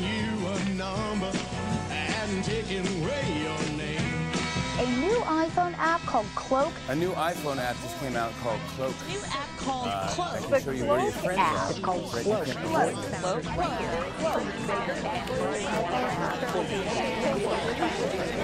away your name. A new iPhone app called Cloak. A new iPhone app just came out called Cloak. A new app called uh, Cloak. I can the show you where your friends app are. called Cloak. Cloak. Cloak.